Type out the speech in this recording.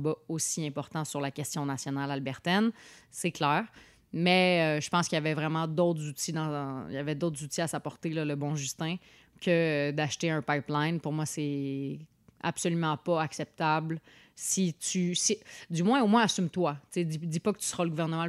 aussi important sur la question nationale albertaine, c'est clair. Mais euh, je pense qu'il y avait vraiment d'autres outils dans, il y avait d'autres outils à sa portée, le bon Justin, que d'acheter un pipeline. Pour moi, c'est absolument pas acceptable. Si tu, si, du moins, au moins, assume-toi. Dis, pas que tu seras le gouvernement le